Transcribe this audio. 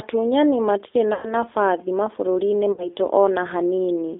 Atunyani matire na nabathi maburũriini maitũ ona hanini.